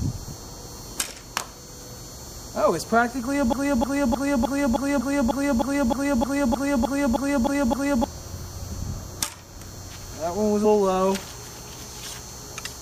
Oh, it's practically That one was little low.